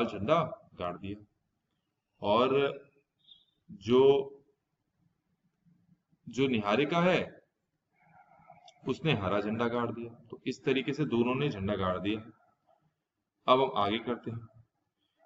झंडा गाड़ दिया और जो जो निहारिका है उसने हरा झंडा गाड़ दिया तो इस तरीके से दोनों ने झंडा गाड़ दिया अब हम आगे करते हैं